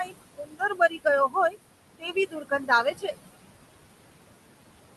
એક ઉંદર મરી ગયો હોય તેવી દુર્ગંધ આવે છે.